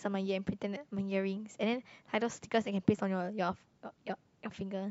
on my ear and pretend that my earrings and then I have those stickers that can like paste on your your your your finger